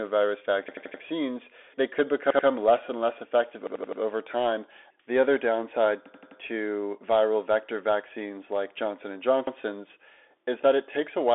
adenovirus vaccines, they could become less and less effective over time the other downside to viral vector vaccines like Johnson and Johnson's is that it takes a while